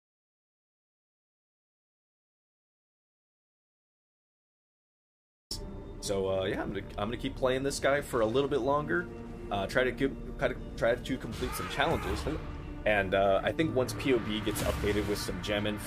has is. So uh, yeah, I'm gonna, I'm gonna keep playing this guy for a little bit longer, uh, try to give, try to complete some challenges. And uh, I think once POB gets updated with some gem